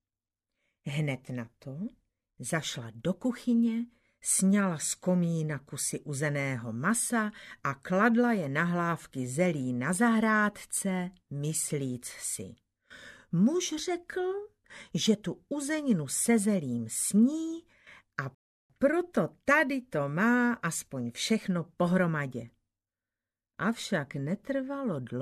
Hned na to Zašla do kuchyně, sněla z komína kusy uzeného masa a kladla je na hlávky zelí na zahrádce, myslíc si. Muž řekl, že tu uzeninu se zelím sní a proto tady to má aspoň všechno pohromadě. Avšak netrvalo